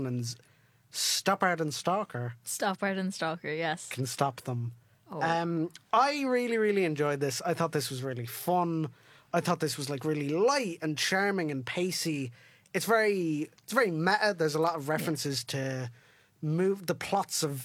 Ronan's Stoppard and Stalker. Stoppard and Stalker, yes. Can stop them. Oh. Um, I really, really enjoyed this. I thought this was really fun. I thought this was like really light and charming and pacey. It's very, it's very meta. There's a lot of references yeah. to move the plots of